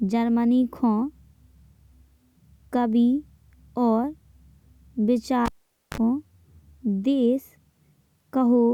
जर्मनी खो कवि और विचारकन को देश कहो